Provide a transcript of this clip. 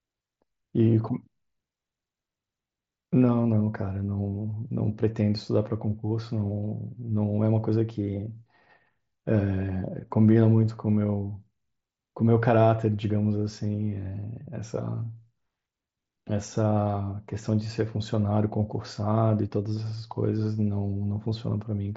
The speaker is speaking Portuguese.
E com- não, não, cara, não, não pretendo estudar para concurso, não, não é uma coisa que é, combina muito com o meu com o meu caráter, digamos assim, é, essa essa questão de ser funcionário, concursado e todas essas coisas não não funciona para mim,